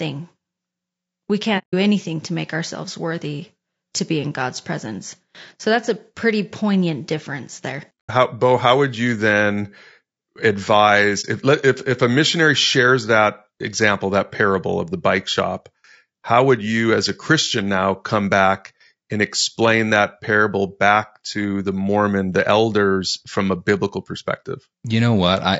we can't do anything to make ourselves worthy to be in God's presence. So that's a pretty poignant difference there. How, Bo, how would you then advise if, if if a missionary shares that example, that parable of the bike shop? How would you, as a Christian, now come back and explain that parable back to the Mormon, the elders, from a biblical perspective? You know what I.